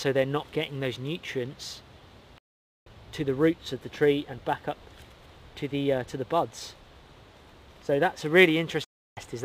so they're not getting those nutrients to the roots of the tree and back up to the uh, to the buds. So that's a really interesting test is